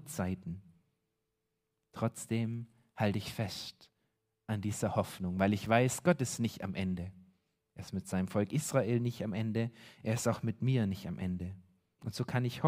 Notzeiten. Trotzdem halte ich fest an dieser Hoffnung, weil ich weiß, Gott ist nicht am Ende. Er ist mit seinem Volk Israel nicht am Ende. Er ist auch mit mir nicht am Ende. Und so kann ich